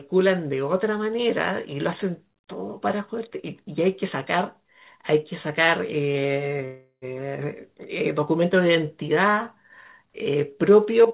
calculan de otra manera y lo hacen todo para joderte. Y, y hay que sacar, hay que sacar eh, eh, documentos de identidad eh, propio